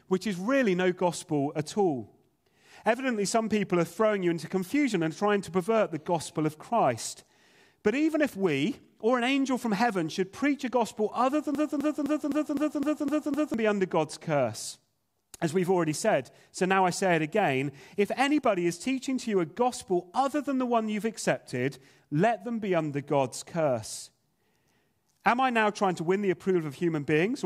which is really no gospel at all. Evidently, some people are throwing you into confusion and trying to pervert the gospel of Christ. But even if we or an angel from heaven should preach a gospel other than be under God's curse as we've already said. So now I say it again. If anybody is teaching to you a gospel other than the one you've accepted, let them be under God's curse. Am I now trying to win the approval of human beings